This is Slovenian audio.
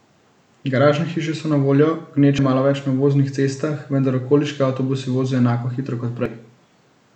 Garažne hiše so na voljo, gneče je malo več na obvoznih cestah, vendar okoliški avtobusi vozijo enako hitro kot prej.